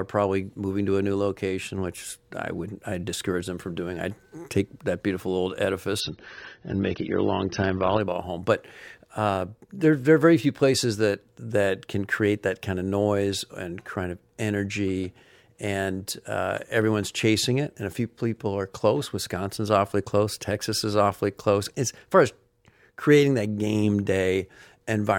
or probably moving to a new location, which I would I discourage them from doing. I'd take that beautiful old edifice and, and make it your longtime volleyball home. But uh, there, there are very few places that that can create that kind of noise and kind of energy. And uh, everyone's chasing it, and a few people are close. Wisconsin's awfully close. Texas is awfully close. As far as creating that game day environment,